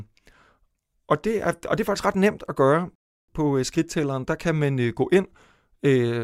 og, det er, og det er faktisk ret nemt at gøre på øh, skridttælleren. Der kan man øh, gå ind, øh,